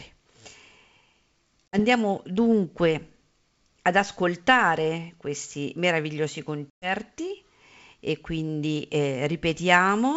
Andiamo dunque ad ascoltare questi meravigliosi concerti e quindi eh, ripetiamo